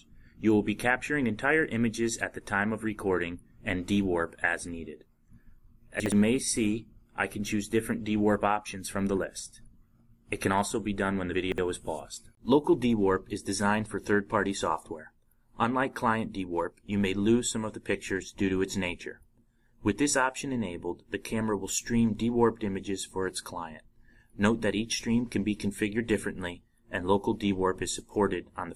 You will be capturing entire images at the time of recording and dewarp as needed. As you may see, I can choose different dewarp options from the list. It can also be done when the video is paused. Local dewarp is designed for third-party software. Unlike client dewarp, you may lose some of the pictures due to its nature. With this option enabled, the camera will stream dewarped images for its client. Note that each stream can be configured differently, and local dewarp is supported on the